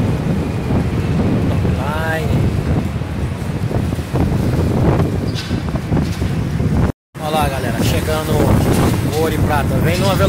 prata. Vem numa